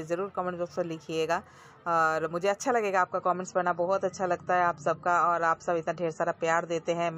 ज़रूर comment box में लिखिएगा और मुझे अच्छा लगेगा आपका कमेंट्स पढ़ना बहुत अच्छा लगता है आप सबका और आप सब इतना ढेर सारा प्यार देते हैं